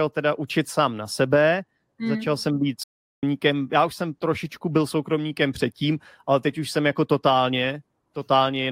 teda učit sám na sebe, Hmm. Začal jsem být soukromníkem. Já už jsem trošičku byl soukromníkem předtím, ale teď už jsem jako totálně, totálně